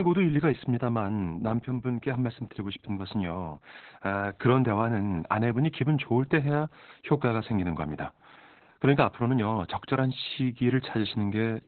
모두 일리가 있습니다만 남편분께 한 말씀 드리고 싶은 것은요. 아, 그런 대화는 아내분이 기분 좋을 때 해야 효과가 생기는 겁니다. 그러니까 앞으로는요. 적절한 시기를 찾으시는 게